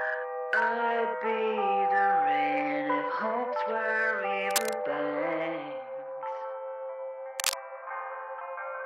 I'd be hopes were able to bang.